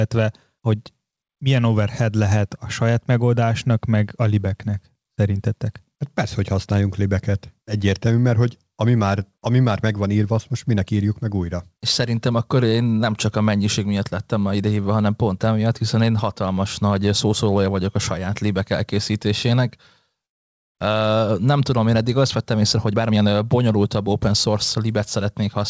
illetve, hogy milyen overhead lehet a saját megoldásnak, meg a libeknek szerintetek? Hát persze, hogy használjunk libeket. Egyértelmű, mert hogy ami már, ami már meg van írva, azt most minek írjuk meg újra. És szerintem akkor én nem csak a mennyiség miatt lettem ma idehívva, hanem pont emiatt, hiszen én hatalmas nagy szószólója vagyok a saját libek elkészítésének. Nem tudom, én eddig azt vettem észre, hogy bármilyen bonyolultabb open source libet szeretnék